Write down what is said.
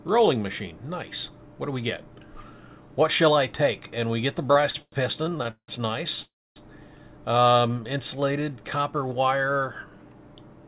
Rolling machine. Nice. What do we get? What shall I take? And we get the brass piston. That's nice. Um, insulated copper wire.